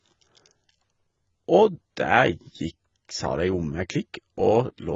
Og der gikk sa det jommen meg klikk, og